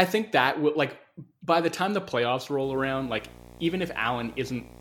I think that would like by the time the playoffs roll around, like even if Allen isn't